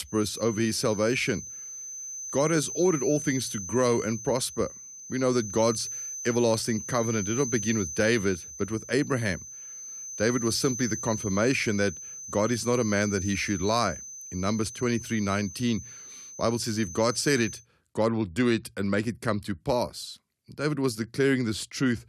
prosperous over his salvation. God has ordered all things to grow and prosper. We know that God's everlasting covenant did not begin with David, but with Abraham. David was simply the confirmation that God is not a man that he should lie. In Numbers 23 19, Bible says, If God said it, God will do it and make it come to pass. David was declaring this truth